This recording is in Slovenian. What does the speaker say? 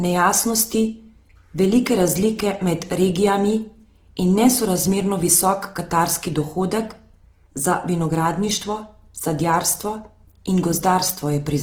nejasnosti, velike razlike med regijami in nesorazmerno visok katastrski dohodek za vinogradništvo, sadjarstvo in gozdarstvo, je